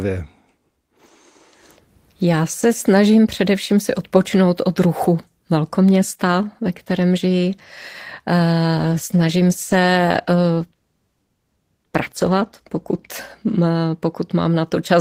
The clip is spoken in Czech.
Já se snažím především si odpočinout od ruchu velkoměsta, ve kterém žijí. Eh, snažím se eh, pracovat, pokud, pokud mám na to čas